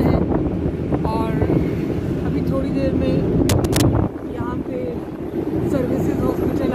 है और अभी थोड़ी देर में यहाँ सर्विसेज हॉस्पिटल